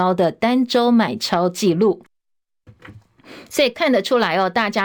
的单周买超记录。所以看得出来哦，大家